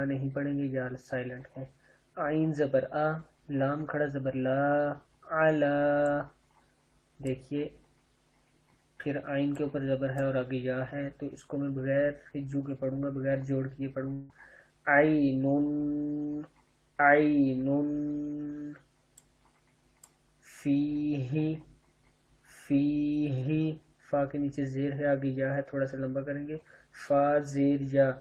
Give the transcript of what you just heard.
नहीं पढ़ेंगे या साइलेंट है आइन ज़बर आ लाम खड़ा ज़बर ला आला देखिए फिर आइन के ऊपर ज़बर है और आगे या है तो इसको मैं बगैर जू के पढ़ूंगा बगैर जोड़ के पढ़ूंगा आई नून आई नून फी ही फी ही फ़ा के नीचे जेर है आगे या है थोड़ा सा लंबा करेंगे फ़ा जेर या